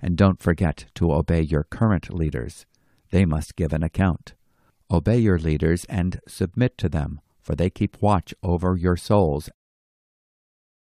and don't forget to obey your current leaders. They must give an account. Obey your leaders and submit to them, for they keep watch over your souls as those who will give an